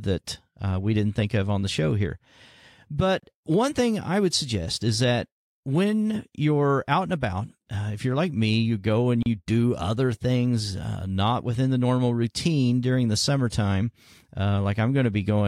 that uh, we didn't think of on the show here. But one thing I would suggest is that when you're out and about uh, if you're like me, you go and you do other things uh, not within the normal routine during the summertime. Uh, like I'm going to be